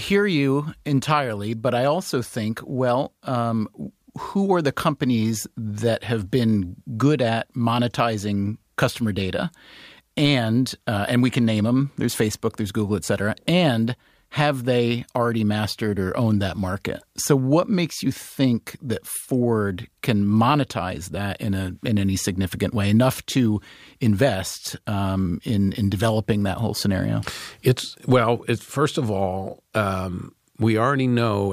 hear you entirely, but I also think, well, um, who are the companies that have been good at monetizing customer data? And uh, and we can name them. There's Facebook, there's Google, et cetera. And have they already mastered or owned that market? So, what makes you think that Ford can monetize that in a in any significant way enough to invest um, in in developing that whole scenario? It's well, it's first of all, um, we already know